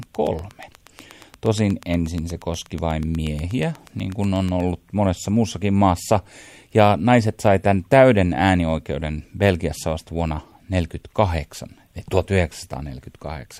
Tosin ensin se koski vain miehiä, niin kuin on ollut monessa muussakin maassa, ja naiset sai tämän täyden äänioikeuden Belgiassa vasta vuonna 1948, 1948.